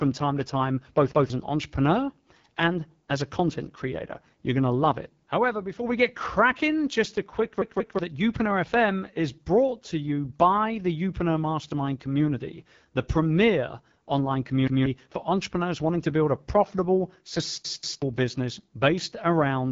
from time to time, both as an entrepreneur and as a content creator. You're going to love it. However, before we get cracking, just a quick reminder that Youpreneur FM is brought to you by the Youpreneur Mastermind community, the premier online community for entrepreneurs wanting to build a profitable, sustainable business based around